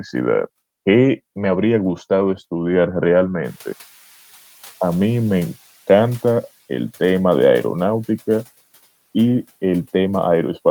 universidad, que me habría gustado estudiar realmente? A mí me encanta el tema de aeronáutica y el tema